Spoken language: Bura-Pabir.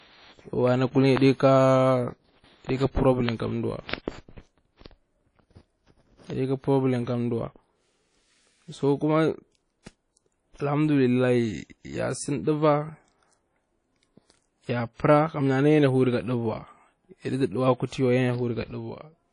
To amma ya ɗika ɗika problem ɗika problem ka nda wa, so kuma alhamdullilahi ya sim ɗiva, ya para kamyar inna ya ɗi na huri ka ɗiik wa, ya ɗita huri ka kutiwa